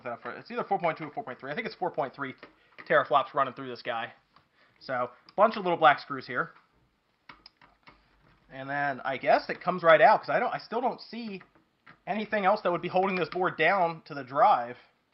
that up for It's either 4.2 or 4.3. I think it's 4.3 teraflops running through this guy. So a bunch of little black screws here. And then I guess it comes right out because I don't I still don't see anything else that would be holding this board down to the drive.